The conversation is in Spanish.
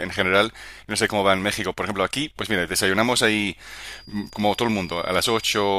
en general. No sé cómo va en México. Por ejemplo, aquí, pues mira, desayunamos ahí mm, como todo el mundo, a las 8